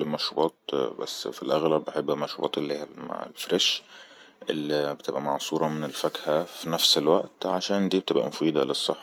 المشروبات بس في الأغلىب بحب المشروبات اللي الفرش اللي بتبقى معصورة من الفكهة في نفس الوقت عشان دي بتبقى مفيدة للصحة